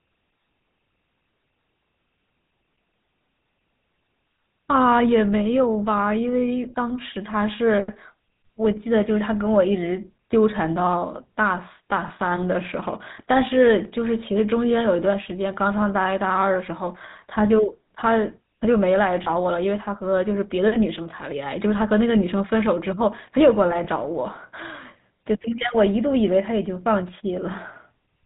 啊，也没有吧，因为当时他是，我记得就是他跟我一直纠缠到大四大三的时候，但是就是其实中间有一段时间，刚上大一大二的时候，他就他他就没来找我了，因为他和就是别的女生谈恋爱，就是他和那个女生分手之后，他又过来找我，就中间我一度以为他已经放弃了，